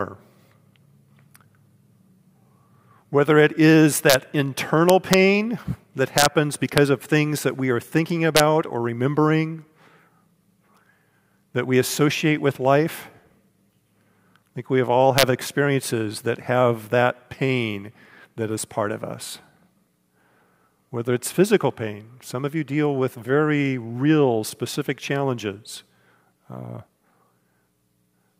Whether it is that internal pain that happens because of things that we are thinking about or remembering, that we associate with life, I think we have all have experiences that have that pain that is part of us. Whether it's physical pain, some of you deal with very real, specific challenges. Uh,